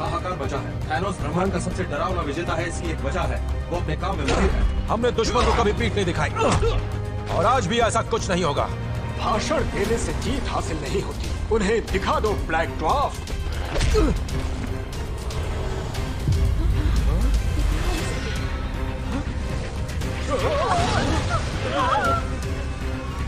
हाहाकार बचा है थैनोस ब्रह्मांड का सबसे डरावना विजेता है इसकी एक वजह है वो अपने काम में है हमने दुश्मन को कभी पीठ नहीं दिखाई और आज भी ऐसा कुछ नहीं होगा भाषण देने ऐसी जीत हासिल नहीं होती उन्हें दिखा दो ब्लैक ड्रॉफ